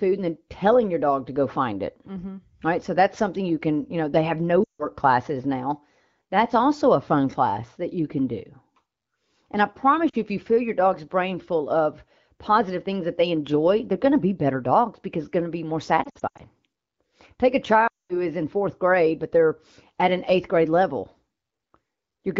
food and then telling your dog to go find it. Mm-hmm. Right. So that's something you can, you know, they have nose work classes now. That's also a fun class that you can do. And I promise you, if you fill your dog's brain full of positive things that they enjoy, they're going to be better dogs because they're going to be more satisfied. Take a child is in fourth grade, but they're at an eighth grade level you're